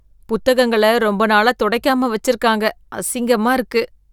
புத்தகங்கள ரொம்ப நாளா துடைக்காம வச்சிருக்காங்க, அசிங்கமா இருக்கு.